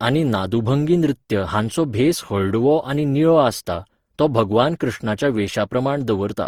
आनी नादुभंगी नृत्य हांचो भेस हळडुवो आनी निळो आसता, तो भगवान श्रीकृष्णाच्या वेशाप्रमाण दवरता.